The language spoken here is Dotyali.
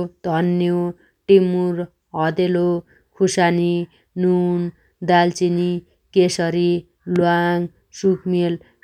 धन्न्यो टिमुर हदेलो खुसानी नुन दालचिनी केसरी ल्वाङ सुक्मेल